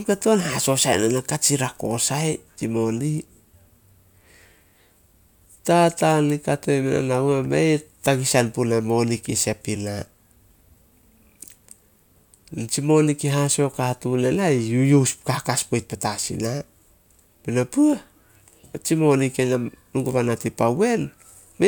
kato on, haso sai ne na katsi rako sai, tsi moni. Tataan i kato ime na, mei tagisan puna in moni kei sep ina. Tsi moni haso yo katuun ena, i yuyus kakas petas i na. Bena, "Puoh!" Tsi moni ke guba na tin pa wen, mei